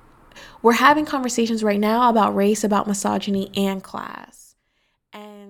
we're having conversations right now about race, about misogyny and class. And